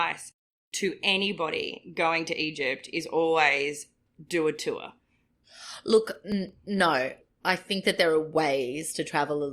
to anybody going to Egypt is always do a tour. Look, n- no. I think that there are ways to travel